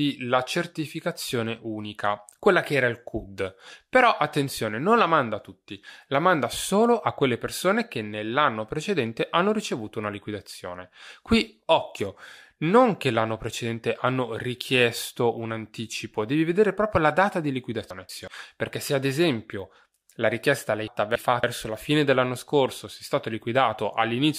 la certificazione unica, quella che era il CUD. Però attenzione, non la manda a tutti, la manda solo a quelle persone che nell'anno precedente hanno ricevuto una liquidazione. Qui occhio, non che l'anno precedente hanno richiesto un anticipo, devi vedere proprio la data di liquidazione, perché se ad esempio la richiesta l'hai fatta verso la fine dell'anno scorso, sei stato liquidato all'inizio